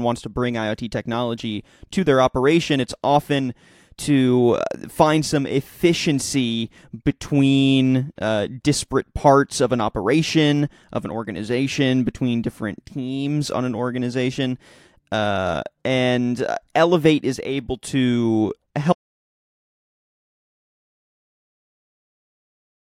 wants to bring IoT technology to their operation. It's often to uh, find some efficiency between uh, disparate parts of an operation, of an organization, between different teams on an organization. Uh, and uh, Elevate is able to help